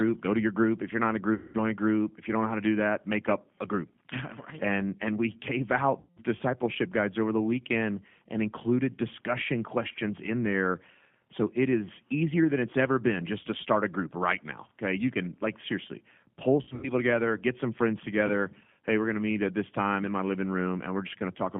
group, go to your group. If you're not in a group, join a group. If you don't know how to do that, make up a group. right. And and we gave out discipleship guides over the weekend and included discussion questions in there so it is easier than it's ever been just to start a group right now. Okay. You can, like, seriously, pull some people together, get some friends together. Hey, we're going to meet at this time in my living room, and we're just going to talk